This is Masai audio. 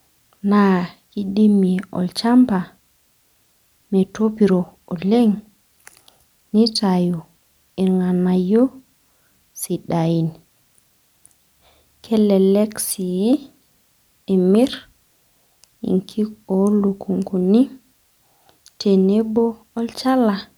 naa keidimie olchamba metopiro oleng' neitayu ilg'anayo sidain. Kelelek sii imir inki oo ilukung'uni tenebo olchala,